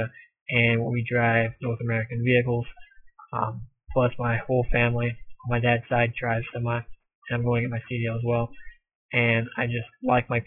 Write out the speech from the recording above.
and we drive North American vehicles. Um, plus, my whole family on my dad's side drives semi, and I'm going to get my CDL as well. And I just like my